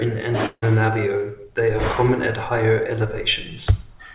in Antananarivo, they are common at higher elevations.